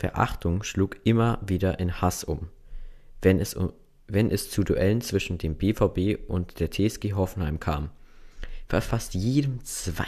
Verachtung schlug immer wieder in Hass um, wenn es, um, wenn es zu Duellen zwischen dem BVB und der TSG Hoffenheim kam. Bei fast jedem